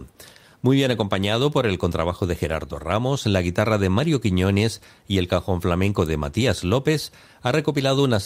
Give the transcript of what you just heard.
muy bien acompañado por el contrabajo de Gerardo Ramos, la guitarra de Mario Quiñones y el cajón flamenco de Matías López, ha recopilado una